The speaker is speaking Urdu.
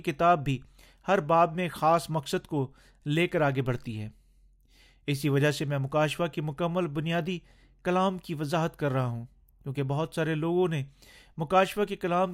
کتاب بھی ہر باب میں خاص مقصد کو لے کر آگے بڑھتی ہے اسی وجہ سے میں مکاشفہ کی مکمل بنیادی کلام کی وضاحت کر رہا ہوں کیونکہ بہت سارے لوگوں نے مکاشفہ کے کلام